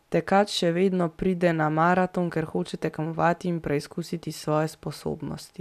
Tekač še vedno pride na maraton, ker hoče tekmovati in preizkusiti svoje sposobnosti.